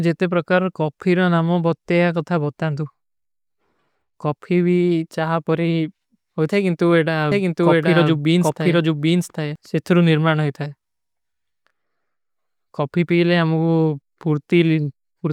ଜେତେ ପ୍ରକାର କଫୀରୋ ନାମୋ ବତ୍ତେ ଯା କଥା ବତ୍ତା ନଦୁ। କଫୀ ଭୀ ଚାହା ପରୀ ହୋ ଥାଈ କିନ୍ଟୁ ଏଡା କଫୀରୋ ଜୋ ବୀନ୍ସ ଥାଈ, ସେ ଥୁରୂ ନିର୍ମାନ ହୋ ଥାଈ। କଫୀ ପୀଲେ ଆମଗୋ ପୂର୍ତୀ